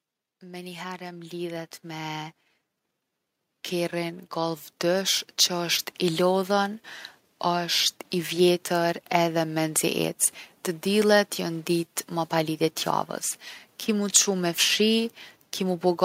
menihere m’lidhet me kerrin Golf 2 që osht i lodhun, osht i vjetër edhe menxi ec’. T’dillet jon ditë ma palidhje t’javës. Ki mu qu me fshi, ki mu bo